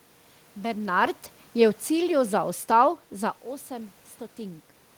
Bernard je v cilju zaostal za osem stotink.